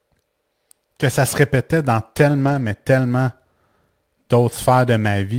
que ça se répétait dans tellement, mais tellement d'autres sphères de ma vie,